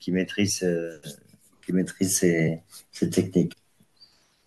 qui maîtrise, heu, qui maîtrise ces ces techniques.